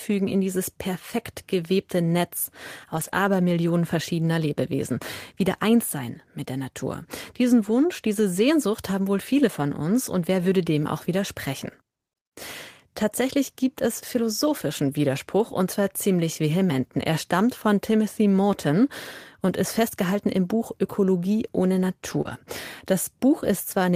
einfügen in dieses perfekt gewebte Netz aus Abermillionen verschiedener Lebewesen. Wieder eins sein mit der Natur. Diesen Wunsch, diese Sehnsucht haben wohl viele von uns und wer würde dem auch widersprechen? Tatsächlich gibt es philosophischen Widerspruch und zwar ziemlich vehementen. Er stammt von Timothy Morton und ist festgehalten im Buch Ökologie ohne Natur. Das Buch ist zwar